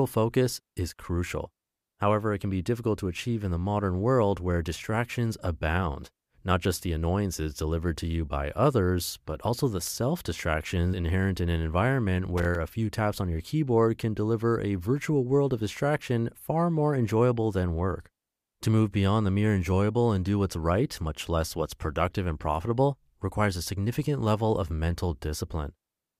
focus is crucial. However, it can be difficult to achieve in the modern world where distractions abound, not just the annoyances delivered to you by others, but also the self distractions inherent in an environment where a few taps on your keyboard can deliver a virtual world of distraction far more enjoyable than work. To move beyond the mere enjoyable and do what's right, much less what's productive and profitable, requires a significant level of mental discipline.